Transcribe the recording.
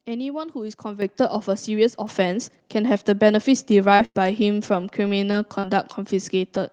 anyone who is convicted of a serious offence can have the benefits derived by him from criminal conduct confiscated